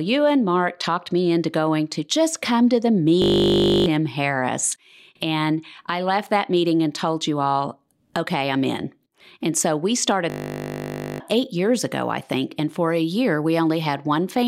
you and Mark talked me into going to just come to the meeting Tim Harris. And I left that meeting and told you all, okay, I'm in. And so we started eight years ago, I think. And for a year, we only had one